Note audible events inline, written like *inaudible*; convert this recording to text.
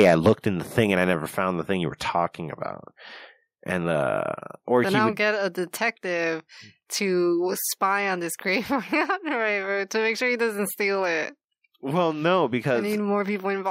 I looked in the thing and I never found the thing you were talking about and uh or then he I'll would... get a detective to spy on this grave robber *laughs* to make sure he doesn't steal it. Well, no, because I need more people